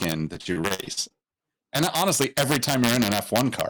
weekend that you race. And honestly, every time you're in an F1 car,